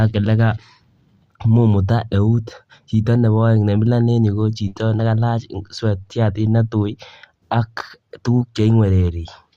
ako ole kamumututa eut chito nebo aeng nemila en yu kochito nekelach shatit netui ak tuguk cheingwereri